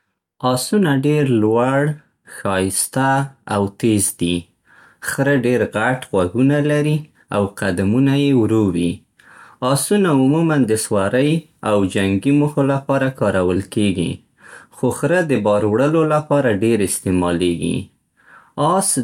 آسونه ډېر لوړ، ښايسته او تېز دي. خره ډېر غټ غوږونه لري او قدمونه يې ورو وي. آسونه عموماً د سوارۍ او جنګي موخو لپاره کارول کېږي. خو خره د بار وړلو لپاره ډېر استعمالېږي. آس